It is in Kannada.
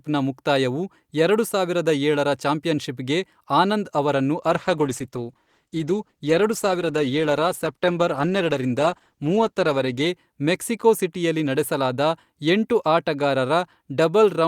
ಮುಕ್ತಾಯವು, ಎರಡು ಸಾವಿರದ ಏಳರ ಚಾಂಪಿಯನ್ಶಿಪ್ಗೆ ಆನಂದ್ ಅವರನ್ನು ಅರ್ಹಗೊಳಿಸಿತು, ಇದು ಎರಡು ಸಾವಿರದ ಏಳರ ಸೆಪ್ಟೆಂಬರ್ ಹನ್ನೆರಡರಿಂದ ಮೂವತ್ತರವರೆಗೆ ಮೆಕ್ಸಿಕೋ ಸಿಟಿಯಲ್ಲಿ ನಡೆಸಲಾದ ಎಂಟು ಆಟಗಾರರ ಡಬಲ್